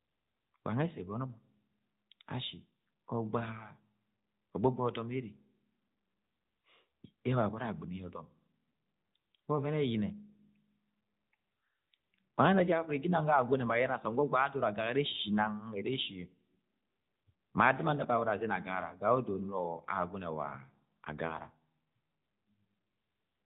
wa nẹ ẹssẹ ẹgọnọ mọ ashi ọgbọgba ọdọm ere yẹ babọrọ agbɨni ọdọm wa ọvẹn ẹyiyine Nanwe ẹna je arre ginang ga Ahwagune ma, asom ga ọgwu ara adoro agara eshishi nang ere eshi ma adɨm aneba aboro azene agagara gayeodo nọrọ Agwagune wa agagara,